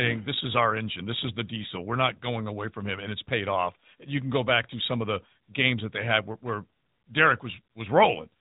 saying, This is our engine. This is the diesel. We're not going away from him, and it's paid off. You can go back to some of the games that they had where, where Derrick was, was rolling.